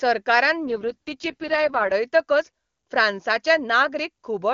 सरकारान निवृत्तीची पिराय वाडयतकच फ्रांसाचे नागरीक खुबळ्ळे.